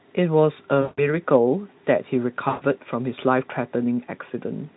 it was a miracle that he recovered from his lifethreatening accident